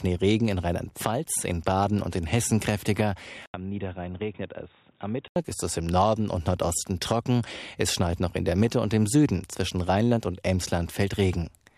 Schneeregen in Rheinland-Pfalz, in Baden und in Hessen kräftiger. Am Niederrhein regnet es. Am Mittag ist es im Norden und Nordosten trocken. Es schneit noch in der Mitte und im Süden. Zwischen Rheinland und Emsland fällt Regen.